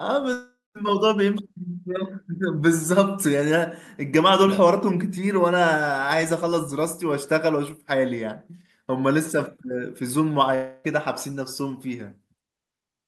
اه بالظبط الموضوع بيمشي بالظبط يعني أنا- الجماعه دول حواراتهم كتير وانا عايز اخلص دراستي واشتغل واشوف حالي يعني هم لسه في في زون معينه كده حابسين نفسهم فيها